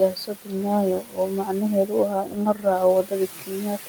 siyaasadda "Nyayo" oo macnaheedu ahaa in la raaco wadadii Kenyatta.